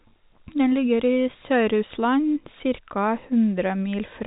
Den ligger i Sør-Russland, cirka hundre mil fra